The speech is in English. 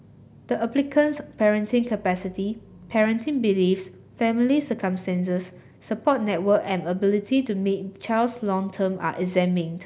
the applicant's parenting capacity parenting beliefs family circumstances support network and ability to meet child's long term are examined